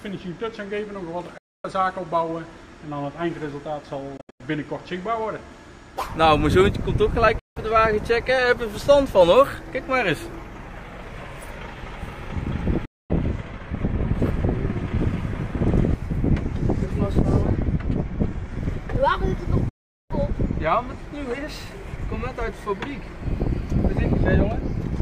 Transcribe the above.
finishing touch aan geven, nog wat zaken opbouwen. En dan het eindresultaat zal eh, binnenkort zichtbaar worden. Nou, mijn zoontje komt ook gelijk even de wagen checken. Heb heb er verstand van hoor. Kijk maar eens. wagen zit er nog op? Ja, omdat het nu is. Ik kom net uit de fabriek. Wat denk je, jongen?